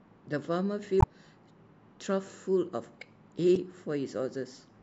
the farmer filled trough full of hay for his horses